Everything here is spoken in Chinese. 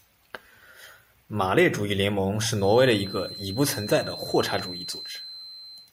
马列主义联盟是挪威的一个已不存在的霍查主义组织。